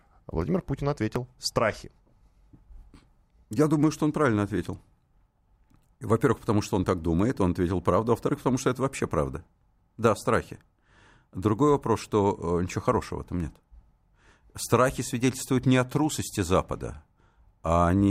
Владимир Путин ответил «страхи». Я думаю, что он правильно ответил. Во-первых, потому что он так думает, он ответил правду, а во-вторых, потому что это вообще правда. Да, страхи. Другой вопрос, что э, ничего хорошего в этом нет. Страхи свидетельствуют не о трусости Запада, а они